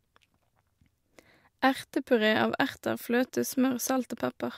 Ertepuré av erter, fløte, smør, salt og pepper.